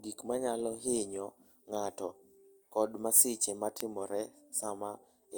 gik manyalo hinyo ng'ato kod masiche ma timore sama